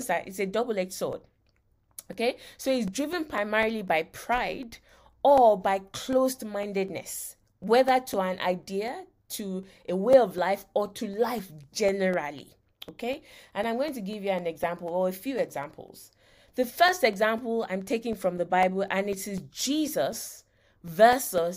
understand? It's a double-edged sword. Okay, so it's driven primarily by pride or by closed mindedness, whether to an idea, to a way of life, or to life generally. Okay, and I'm going to give you an example or a few examples. The first example I'm taking from the Bible, and it is Jesus versus